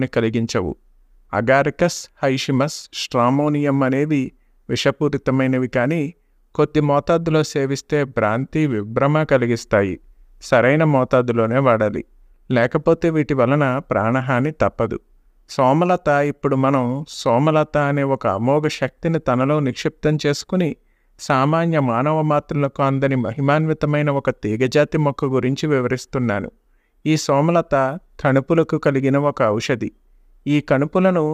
కలిగించవు Agaricus హైషిమస్ stramonium అనేవి విషపూరితమైనవి కానీ కొద్ది మోతాదులో సేవిస్తే భ్రాంతి విభ్రమ కలిగిస్తాయి సరైన మోతాదులోనే వాడాలి లేకపోతే వీటి వలన ప్రాణహాని తప్పదు సోమలత ఇప్పుడు మనం సోమలత అనే ఒక అమోఘ శక్తిని తనలో నిక్షిప్తం చేసుకుని సామాన్య మానవ మాత్రలకు అందని మహిమాన్వితమైన ఒక తీగజాతి మొక్క గురించి వివరిస్తున్నాను ఈ సోమలత కణుపులకు కలిగిన ఒక ఔషధి ఈ కణుపులను